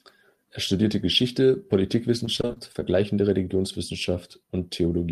Er studierte Geschichte, Politikwissenschaft, Vergleichende Religionswissenschaft und Theologie.